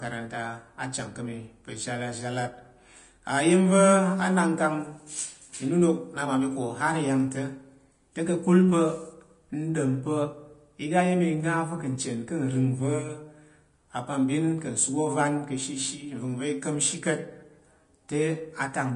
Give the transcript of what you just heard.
amakaranta a chang ka̱’ mi pa̱ zhalazhalat. Iya̱mva̱ a nang kanginunok nna ma mi ko ghar nyangta̱ te kakul pa̱ n ɗom pa̱ iya iya̱n igha va̱ ka̱ chen ka̱ nrang va̱ apambin ka̱ suk ovan ka̱